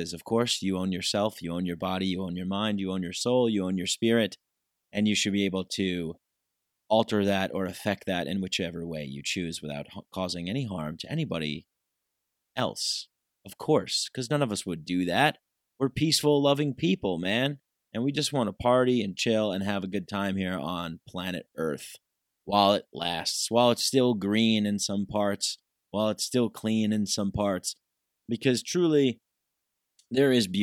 of course, you own yourself, you own your body, you own your mind, you own your soul, you own your spirit, and you should be able to alter that or affect that in whichever way you choose without ha- causing any harm to anybody else. Of course, because none of us would do that. We're peaceful, loving people, man and we just want to party and chill and have a good time here on planet Earth while it lasts, while it's still green in some parts, while it's still clean in some parts, because truly there is